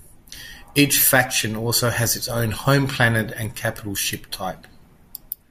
Each faction also has its own home planet and capital ship type.